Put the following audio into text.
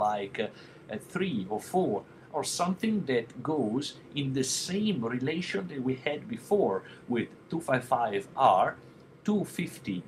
like uh, 3 or 4 or something that goes in the same relation that we had before with 255R, 250G,